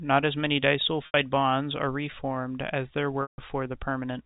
not as many disulfide bonds are reformed as there were before the permanent.